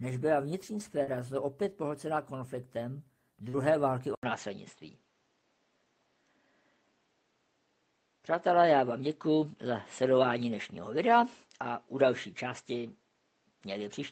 než byla vnitřní sféra zde opět pohlcená konfliktem druhé války o následnictví. Přátelé, já vám děkuji za sledování dnešního videa a u další části někdy příště.